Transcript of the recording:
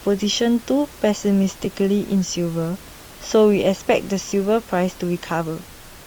positioned too pessimistically in silver so we expect the silver price to recover